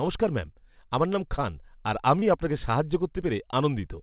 নমস্কার ম্যাম, আমার নাম খান আর আমি আপনাকে সাহায্য করতে পেরে আনন্দিত।